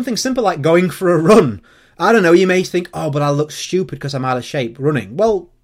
simple like going for a run. I don't know, you may think, oh, but I look stupid because I'm out of shape running. Well,